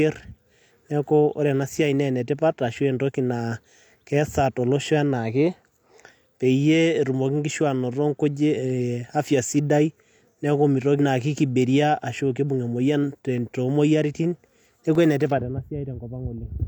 Neeku ore ena siai naa ene tipat ashu entoki naa keesa tolosho enaake peyie etumoki nkishu anoto nkujit ee afya sidai , neeku mitoki naake kibiria ashu kibung' emoyian to moyiaritin neeku ene tipat ena siai te nkop ang' oleng'.